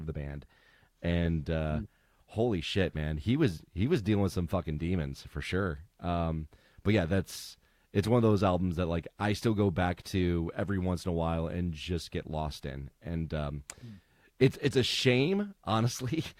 of the band and uh, mm. holy shit, man, he was he was dealing with some fucking demons for sure. Um, but yeah, that's it's one of those albums that like I still go back to every once in a while and just get lost in, and um, hmm. it's it's a shame, honestly.